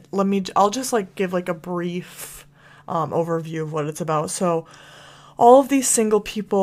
let me I'll just like give like a brief um, overview of what it's about. So all of these single people